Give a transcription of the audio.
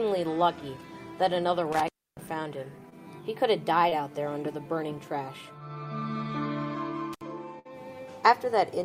lucky that another found him. He could have died out there under the burning trash. After that